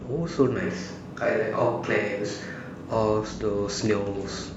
also nice I like all clams all those snails